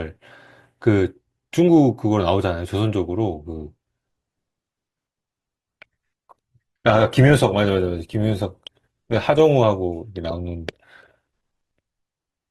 잘, 그, 중국 그걸 나오잖아요. 조선족으로. 그, 아, 김윤석, 맞아, 맞아, 맞아. 김윤석. 네, 하정우하고 이렇게 나오는,